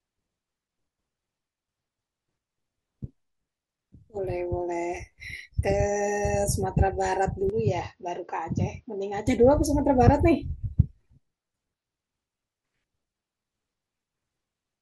Boleh, boleh. Ke Sumatera Barat dulu ya, baru ke Aceh. Mending Aceh dulu aku Sumatera Barat nih.